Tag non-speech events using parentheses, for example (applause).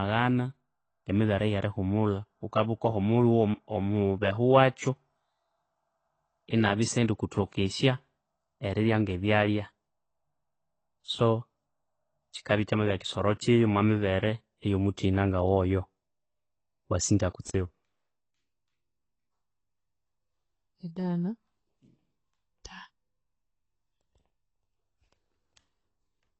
maghana, emibere eye rihumulha. Wukabya ghukahumulha iwowa omubeho wakyo inabya isyandikothokesya erirya nge byalhya. So kikabya ikya mabya Kisoro kibi omwa mibere eya mutina ngo woyo, mwa singya kutsibu. (unintelligible)